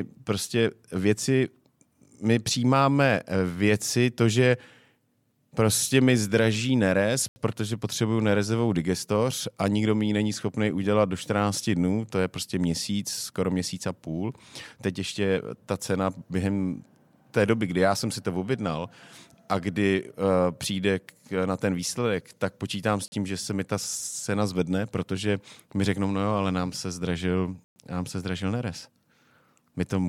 prostě věci, my přijímáme e, věci, to, že uh, Prostě mi zdraží nerez, protože potřebuju nerezovou digestoř a nikdo mi ji není schopný udělat do 14 dnů, to je prostě měsíc, skoro měsíc a půl. Teď ještě ta cena během té doby, kdy já jsem si to objednal a kdy uh, přijde k, na ten výsledek, tak počítám s tím, že se mi ta cena zvedne, protože mi řeknou, no jo, ale nám se zdražil, nám se zdražil nerez. My to